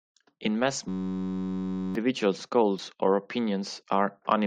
In mass individual's goals or opinions are